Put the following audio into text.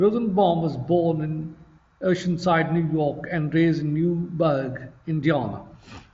Rosenbaum was born in Oceanside, New York and raised in Newburgh, Indiana.